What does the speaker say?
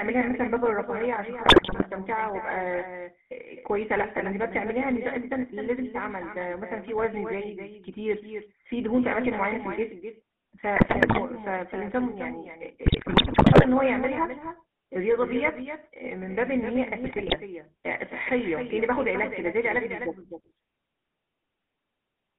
انت بتعمليها مثلا باب الرفاهيه عشان خاطر ابقى مستمتعه وابقى آه، كويسه لا ده انت بقى بتعمليها ان ده اساسا لازم تتعمل ده مثلا في وزن زايد كتير في دهون في اماكن معينه في الجسم ف- فانت م... ف... فالانسان يعني آه، آه، فالواحد مضطر ان هو يعملها الرياضه ديت آه، من باب ان هي اساسيه آه، صحيه كاني باخد علاج كده زي العلاج بالظبط